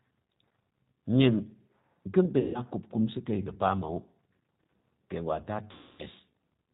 nyim, gi binna kub kumsi kəgi paamawu, kəigwa ta myes,